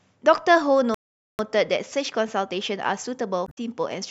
Doctor Ho noted that such consultation are suitable simple and